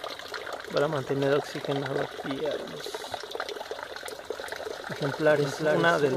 para mantener oxigenado aquí a los ejemplares. Una de